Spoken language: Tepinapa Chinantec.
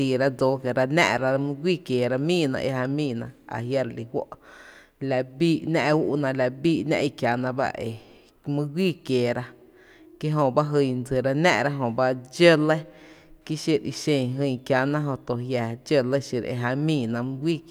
liira e náá’ra míína my guíí kieera, ajia0 re klí fó’ la bii ‘ná’ úúna la bii ‘ná’ i kiäna ba e my guíí kieera, kie jöba jyn dsira náá’ra, jöba dxó lɇ Kí xiro i xen jyn i kiäna ajia’ dxó lɇ míina mý guii